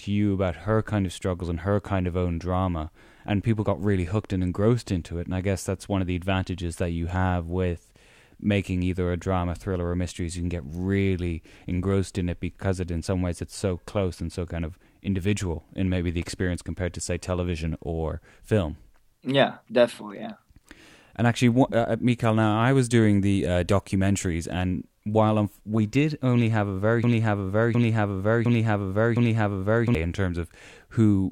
to you about her kind of struggles and her kind of own drama and people got really hooked and engrossed into it and i guess that's one of the advantages that you have with making either a drama, thriller, or mysteries, you can get really engrossed in it because it, in some ways, it's so close and so kind of individual in maybe the experience compared to, say, television or film. Yeah, definitely. Yeah. And actually, uh, uh Mikhail, now I was doing the uh, documentaries, and while we did only have a very in terms of who